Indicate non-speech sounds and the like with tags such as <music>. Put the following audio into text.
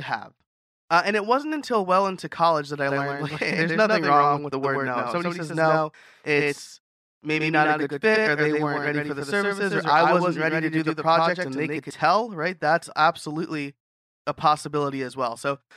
have. Uh, and it wasn't until well into college that I learned, like, <laughs> hey, there's nothing wrong with the word no. If somebody says no, it's maybe not a good fit, or they weren't ready for the services, or I wasn't ready to do the project and they could tell, right? That's absolutely a possibility as well. So